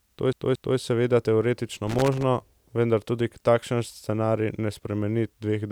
To je seveda teoretično možno, vendar tudi takšen scenarij ne spremeni dveh